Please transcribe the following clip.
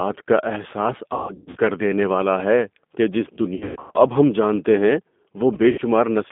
بات کا احساس عاجز کر دینے والا ہے کہ جس دنیا کو اب ہم جانتے ہیں وہ بے شمار نسلوں